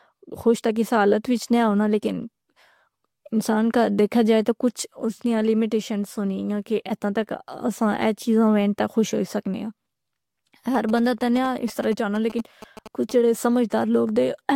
خوش تہ کسے حالت وچ نئی اونا لیکن انسان کا دیکھا جائے تو کچھ اس نیہہ لیمیٹیشنز ہونیاں کہ اتنا تک اساں اے چیزاں ہوین تہ خوش ہوئی سکنےآں۔ ہر بندہ تنیا اس طرح چاہنا لیکن کچھ جیڑے سمجھدار لوگ دے